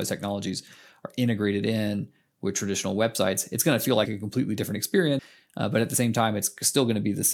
technologies are integrated in with traditional websites, it's going to feel like a completely different experience. Uh, but at the same time, it's still going to be the